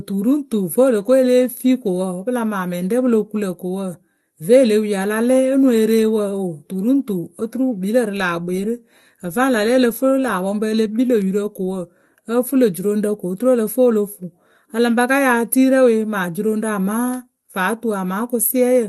tu ru ŋ tu vo o lo ko e lée ko wǝǝ wǝ́ pǝ la maa mɛŋwǝrɛ pǝ lo ku lǝ̂ ko wǝǝ ve e le wii a la lɛ o nuŋ e re wǝ o tu ru ŋ tu oturu wǝ kpii lǝ̂ rǝ lâ kpoe rǝ. Ǝ vǝ́ a la lɛ lǝ fǝ lä pɔŋpǝ e le kpii lô yurǝ ko wǝǝ ǝ fǝ lô juroŋrǝ ko oturu ǝ lǝ fǝ o lo fu a lǝŋ pa ka yaa e tii rɛ we maa juroŋrǝ amaa faatu amaa kʊsiɛyǝ